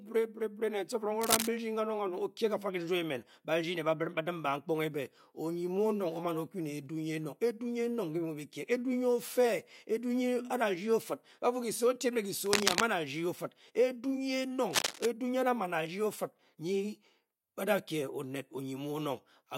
pirepirepire ne tcifiring o ram birding kanong kanong o–kye kafa kise emen. ba ra ne baadim bankponghe ebe onyi mu onong o man o kyu ne edu nyi enong. edu nyi enong nke bi mu bi kye. edu nyi ofe e. edu nyi a da rdyi ofid ba-fu kise otieb ne kise enyi a man a rdi ofid edu nyi enong. edu nyi a–da man a rdife ofid nyi ba da kye oned onye mu onong.